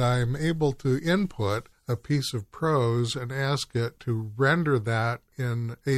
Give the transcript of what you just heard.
I'm able to input a piece of prose and ask it to render that in eighth